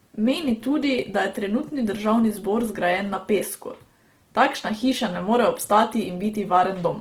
Meni tudi, da je trenutni državni zbor zgrajen na pesku: "Takšna hiša ne more obstati in biti varen dom.